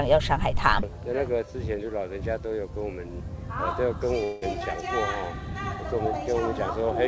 要伤害它。那个之前就老人家都有跟我们。他就跟我们讲过哈，跟我们跟我们讲说，黑